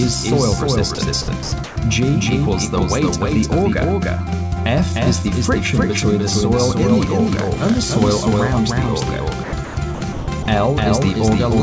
is soil resistance. G equals the weight of the auger F is the friction between the soil in the auger and the soil around the auger. L is the auger